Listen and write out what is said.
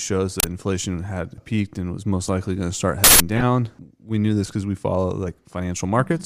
shows that inflation had peaked and was most likely going to start heading down. We knew this because we follow like financial markets.